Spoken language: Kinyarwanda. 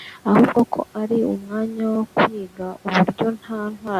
ahubwo ko ari umwanya wo kwiga uburyo nta ntwaro